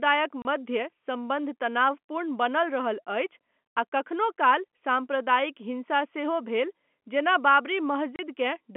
समुदायक मध्य सम्बन्ध तनावपूर्ण बनल रहल अछि आ कखनो काल साम्प्रदायिक हिंसा सेहो भेल जेना बाबरी महजिदकेँ